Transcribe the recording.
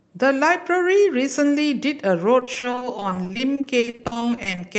the library recently did a roadshow on Lim Kay Tong and